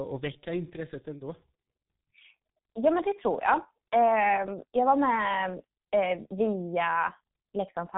att, att väcka intresset ändå? Ja, men det tror jag. Ehm, jag var med eh, via Leksands